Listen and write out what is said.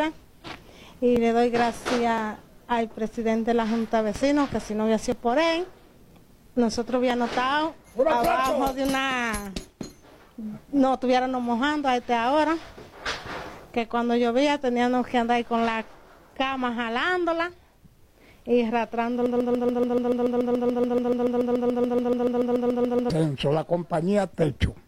y le doy gracias al presidente de la Junta de Vecinos que si no hubiera sido por él nosotros hubiéramos estado abajo de una no estuviéramos mojando a este ahora que cuando llovía teníamos que andar con la cama jalándola y arrastrando censo, la compañía Techo.